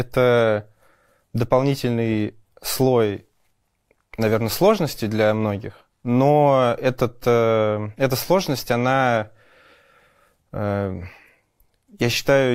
это дополнительный слой, наверное, сложности для многих, но этот, э, эта сложность, она... Э, я считаю,